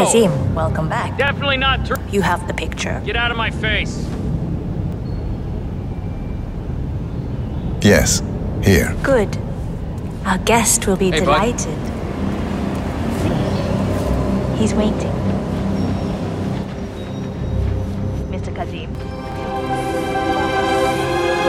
Kazim, welcome back. Definitely not through you have the picture. Get out of my face. Yes, here. Good. Our guest will be hey, delighted. Bud. me. He's waiting. Mr. Kazim.